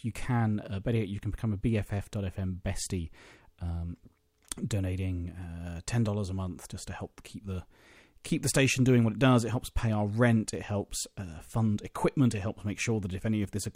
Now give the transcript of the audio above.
you can, uh, better yet, you can become a bff.fm bestie, um, donating uh, ten dollars a month just to help keep the keep the station doing what it does. It helps pay our rent. It helps uh, fund equipment. It helps make sure that if any of this